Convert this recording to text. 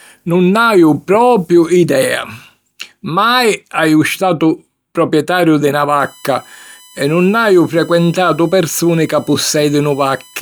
Nun haju propiu idea. Mai haju statu propietariu di na vacca e nun haju frequentatu persuni ca pussèdinu vacchi.